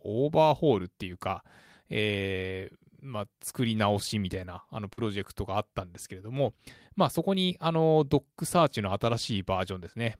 オーバーホールっていうか、えー、まあ、作り直しみたいな、あの、プロジェクトがあったんですけれども、まあ、そこに、あの、ドックサーチの新しいバージョンですね、